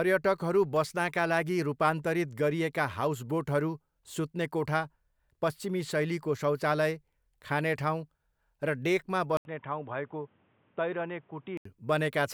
पर्यटकहरू बस्नाका लागि रूपान्तरित गरिएका हाउसबोटहरू सुत्ने कोठा, पश्चिमी शैलीको शौचालय, खाने ठाउँ र डेकमा बस्ने ठाउँ भएको तैरने कुटीर बनेका